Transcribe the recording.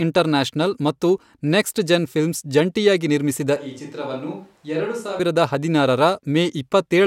international ಮತ್ತು Next Gen Films ಜಂಟಿಯಾಗಿ ನಿರ್ಮಿಸಿದ ಈ ಚಿತ್ರವನ್ನು, ಎರಡು ಸಾವಿರದ ಹದಿನಾರರ ಮೇ ಇಪ್ಪತ್ತೇಳರಂದು